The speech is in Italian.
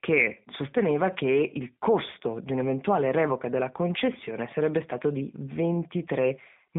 che sosteneva che il costo di un'eventuale revoca della concessione sarebbe stato di 23